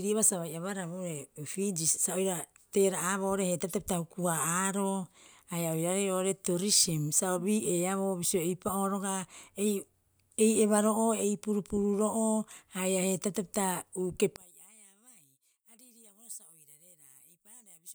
riiriiabaa sa bai abaraa boo'ore Piigii sa oira teera'aaboo oo'ore heeetaapita pita hukuhaa'aaroo haia oiraarei oo'ore tuurisim sa o bii'eeaboo bisio eipa'oo roga'a ei- eibaro'oo ei purupururo'oo haia heetaapita pita uur kepai'aea bai, a riiriiaboohara sa oirareraa eipaareha bisio